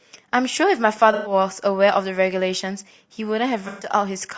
I'm sure if my father was aware of the regulations he wouldn't have out his